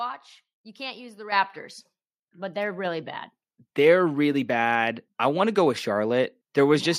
watch, you can't use the Raptors, but they're really bad. They're really bad. I want to go with Charlotte. There was just